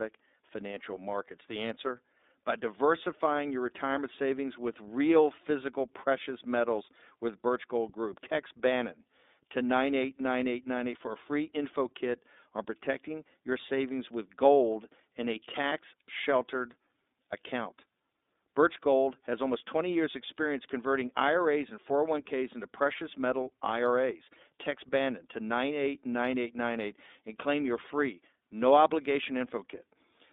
financial markets? The answer by diversifying your retirement savings with real physical precious metals with Birch Gold Group. Text Bannon to 989898 for a free info kit on protecting your savings with gold in a tax sheltered account. Birch Gold has almost 20 years' experience converting IRAs and 401ks into precious metal IRAs. Text Bannon to 989898 and claim your free, no obligation info kit.